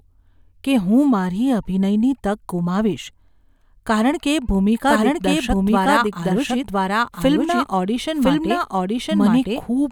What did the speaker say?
કે હું મારી અભિનયની તક ગુમાવીશ કારણ કે ભૂમિકા દિગ્દર્શક દ્વારા આયોજિત ફિલ્મના ઓડિશન માટે મને ખૂબ